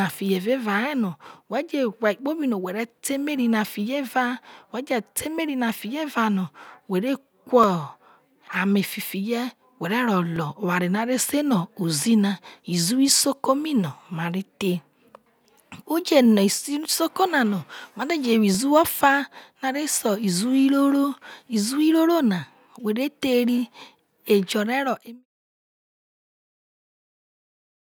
fio eva ye no we je wai kpobi no we re to emeri na fiye eva no were kao ame fifi ye were ro lo oware no are se se no ozi na iziwo isoko mi no ma re thie uje no iziwo isoko na no ma ti je wo iziwo ofano ase no iziwo iroro iziwo croro na whe re the ri ejo re ro emeri yaya ro the ye eyo re ro emeri kpo kpo the